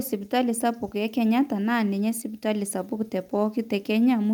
sipitali sapuk ekenyatta naa ninye sipitali sapuk tepooki te kenya